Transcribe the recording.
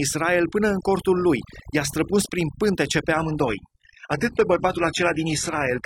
Israel până în cortul lui, i-a străpuns prin pântece pe amândoi, atât pe bărbatul acela din Israel,